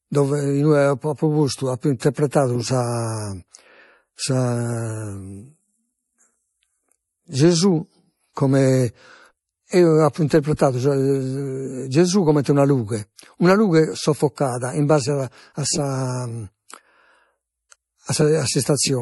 dove inue apo apo postu apo interpretadu sa sa Gesù come, eo apo interpretadu sa Gesù comente una lughe, una lughe suffocada in base a a sa a s'istazione